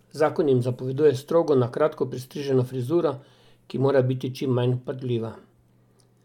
Zakon jim zapoveduje strogo na kratko pristriženo frizuro, ki mora biti čim manj vpadljiva.